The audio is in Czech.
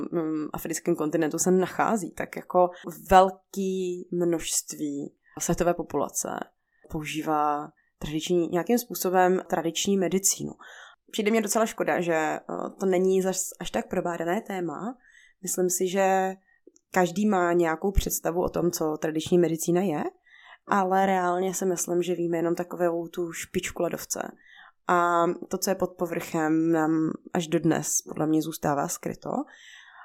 mm, africkém kontinentu se nachází, tak jako velký množství světové populace používá tradiční, nějakým způsobem tradiční medicínu. Přijde mě docela škoda, že eh, to není až tak probádané téma. Myslím si, že každý má nějakou představu o tom, co tradiční medicína je, ale reálně si myslím, že víme jenom takovou tu špičku ledovce. A to, co je pod povrchem, nám až do dnes podle mě zůstává skryto.